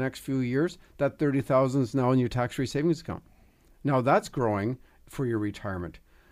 next few years. That 30,000 is now in your tax-free savings account. Now that's growing for your retirement.